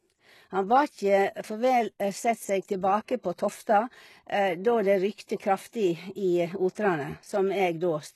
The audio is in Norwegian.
Han var ikke for vel satt seg tilbake på tofta da det rykket kraftig i otrene, som jeg da